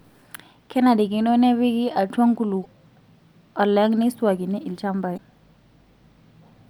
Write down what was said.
Kenarikino nepikii atwaa nkulupuok alang' neiswaakini ilchambai.